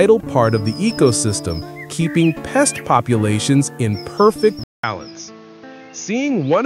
part of the ecosystem, keeping pest populations in perfect balance. Seeing one